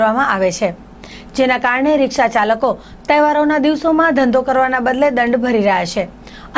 કરવામાં આવે છે જેના કારણે રિક્ષા ચાલકો તહેવારોના દિવસોમાં ધંધો કરવાના બદલે દંડ ભરી રહ્યા છે